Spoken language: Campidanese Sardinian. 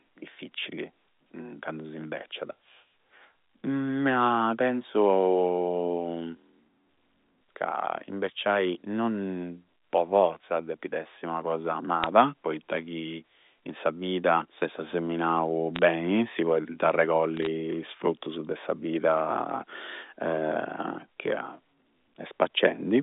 difficcili candu s'imbecciada. Ma penzu ca imbecciai non po forza deppi essi ua cosa maba, poitta chi in sa vida s'esti asseminau bei si poiniti arregolli is fruttusu de sa vida ca è spacciendi.